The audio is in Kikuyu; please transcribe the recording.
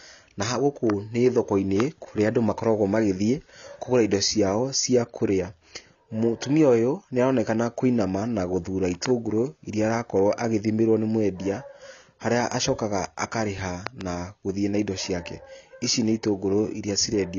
,naha guku nĩ thoko-inĩ kũrĩa andũ makoragwo magĩthiĩ, kũgũra indo ciao ciakũrĩa. Mũtumia ũyũ nĩarokena kũinama na guthura itunguru iria arakorwo arathimĩrwo nĩ mwendia, harĩa acokaga akarĩha na gũthiĩ na indo ciake, ici nĩ itũngũrũ iria cirendio